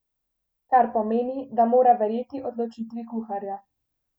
Kar pomeni, da mora verjeti odločitvi kuharja.